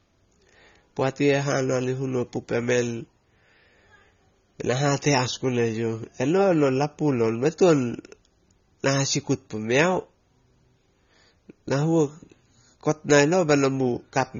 Poat i eh, hanoan hunua pup emen, be na hate as gun e youh, eno, no lapun on, mei tuan na hasikut pumeao. Na huo kot nai no be no mu kap